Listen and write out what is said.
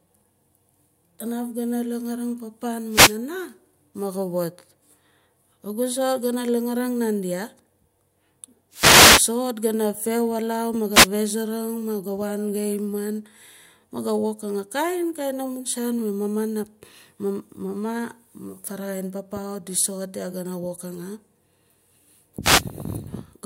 kanaf gana langaaring papa maah nana maah kawit kawit ga soxot kana langaaring nandia ga soxot gana gehwalau mah gana fezaring ga waan ga himin maah ga wokim amun kainkain amun saan mama maan papa kawit di soxot gana wokang yaah